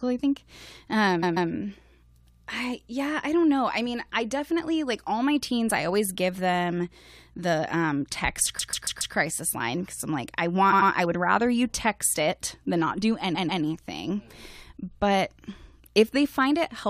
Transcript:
I think. Um, I yeah, I don't know. I mean, I definitely like all my teens. I always give them the um, text crisis line because I'm like, I want. I would rather you text it than not do anything. Mm-hmm but if they find it